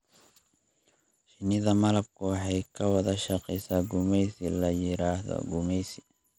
Shinnida malabku waxay ka wada shaqeysaa gumeysi la yiraahdo gumeysi.